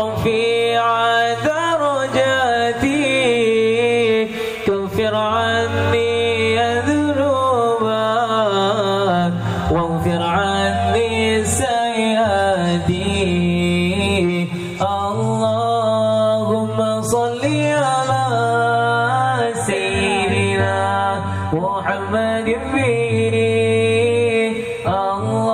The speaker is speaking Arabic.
سيادي اللهم صل سيدنا محمد في